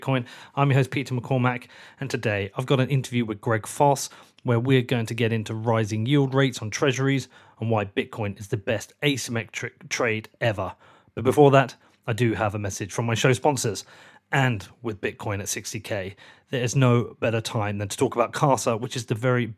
Bitcoin. I'm your host, Peter McCormack, and today I've got an interview with Greg Foss where we're going to get into rising yield rates on treasuries and why Bitcoin is the best asymmetric trade ever. But before that, I do have a message from my show sponsors. And with Bitcoin at 60K, there is no better time than to talk about Casa, which is the very